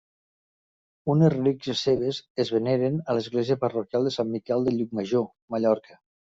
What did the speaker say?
Unes relíquies seves es veneren a l'Església Parroquial de Sant Miquel de Llucmajor, Mallorca.